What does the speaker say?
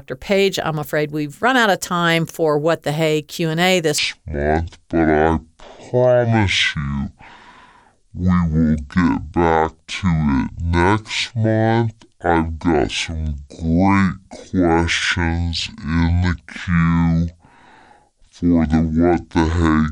Dr. Page, I'm afraid we've run out of time for What the Hay Q&A this month, but I promise you we will get back to it next month. I've got some great questions in the queue for the What the Hay